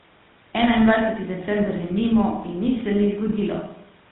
Enaindvajseti december je mimo in nič se ni zgodilo!